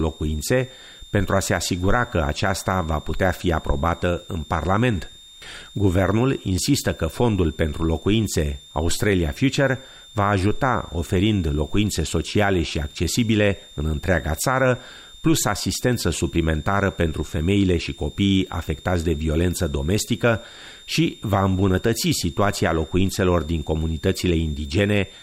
locuințe pentru a se asigura că aceasta va putea fi aprobată în Parlament. Guvernul insistă că fondul pentru locuințe Australia Future va ajuta oferind locuințe sociale și accesibile în întreaga țară plus asistență suplimentară pentru femeile și copiii afectați de violență domestică și va îmbunătăți situația locuințelor din comunitățile indigene